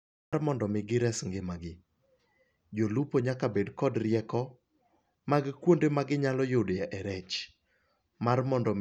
mondo mi gires ngima gi. jolupo nyaka bed kod rieko mag kuonde ma ginyalo yude rech, mar mondo